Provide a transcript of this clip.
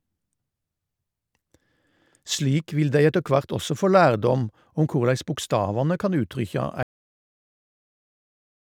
Slik vil dei etter kvart også få lærdom om korleis bokstavane kan uttrykkja